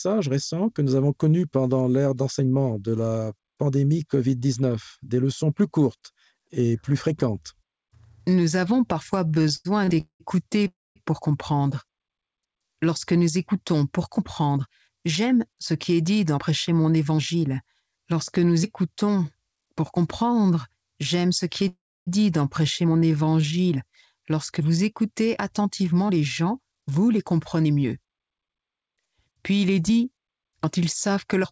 récent que nous avons connu pendant l'ère d'enseignement de la pandémie Covid-19, des leçons plus courtes et plus fréquentes. Nous avons parfois besoin d'écouter pour comprendre. Lorsque nous écoutons pour comprendre, j'aime ce qui est dit dans Prêcher mon évangile. Lorsque nous écoutons pour comprendre, j'aime ce qui est dit dans Prêcher mon évangile. Lorsque vous écoutez attentivement les gens, vous les comprenez mieux. Puis il est dit, quand ils savent que leurs